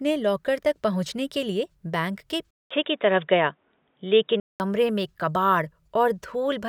locker तक पहुँचने के लिए बैंक के पीछे की तरफ गया लेकिन कमरे में कबाड़ और धूल